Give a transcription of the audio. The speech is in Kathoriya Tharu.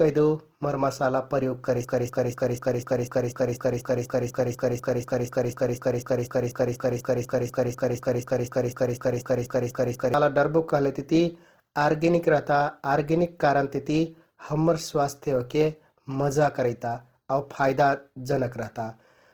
कैहदेउ मरमसाला प्रयोग करे मसाला डरबो कहलेतिति आर्गेनिक रहता । आर्गेनिक कारण तिति हम्मर स्वास्थ्य ओहके मजा करैता आउ फाइदाजनक रहता ।